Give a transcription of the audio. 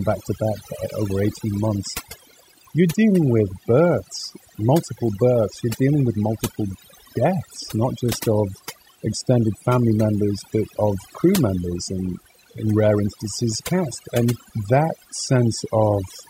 back to back for over 18 months, you're dealing with births, multiple births, you're dealing with multiple deaths, not just of extended family members, but of crew members and in rare instances cast. And that sense of